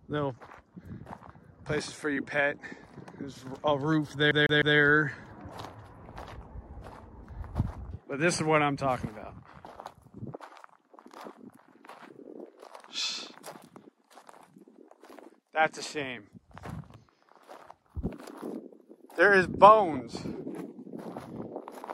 little places for your pet there's a roof there but this is what i'm talking about That's a shame. There is bones.